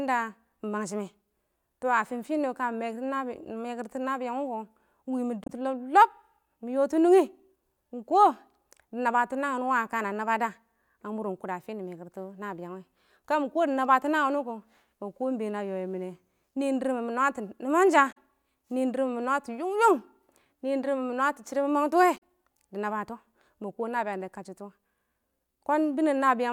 da mɪ mangshɪmɛ, tɔ a fɪn fɪ nɪ nɛ, kamɪ mekɪrtɔ nabɪyang wʊ kɔ ɪng wɪ mɪ dɪngtʊ lɔb lɔb, mɪ yɔ tɔ nungi ɪng kɔ dɪ nabatɔ naan wɪnɪ wa ka na naba da a mʊrnɪn kʊda, fɪ nɪ mɛkɪrtɔ nabɪyang wɛ, kamɪ kɔ dɪ naba tɔ naan wʊnɪ kɔ, ma kɔ been a yɔ yɪ mɪnɛ nɪɪn dɪrmɪn, mɪ nwatɔ nɪmangshang nɪɪn dɪɪr mɪn mɪ nwatɔ yʊng-yʊng nɪɪn dɪrmɪn mɪ nwatɔ shɪdɔ mɪ mang tɔ wɪ dɪ nabatɔ makɔ nahɪyang dɪ kachʊtɔ, kɔn binəng nabɪyang